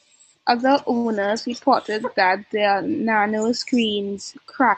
Other owners reported that their Nano's screen cracked